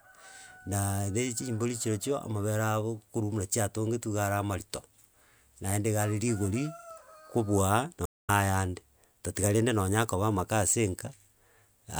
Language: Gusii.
Naaa chibori chirochio amabere abo. koru buna chiangatwongetu. amabere abo nigare amarito. Naende nigare rigori. kobua. nonya ayaaende. Tatinga rende nonyagokomba amake ase enka.